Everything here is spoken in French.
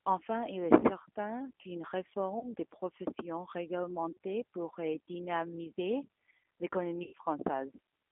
Enfin, il est certain qu’une réforme des professions réglementées pourrait dynamiser l’économie française.